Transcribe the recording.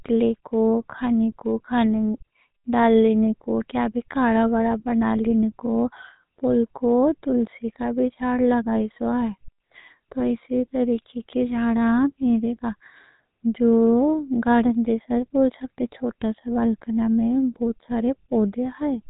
لینے کو، کھانے کوں میں ڈالنے کو۔ تو ایسی طریقے کے جھاڑاں میرے کا جو گارڈن جیسا بول سکتے، چھوٹا سا بالکنہ میں بہت سارے پودے ہیں۔